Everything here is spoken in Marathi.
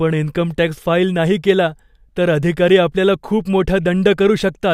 इन्कम टॅक्स फाईल नाही केला, तर अधिकारी आपल्याला खूप मोठा दंड करू शकतात.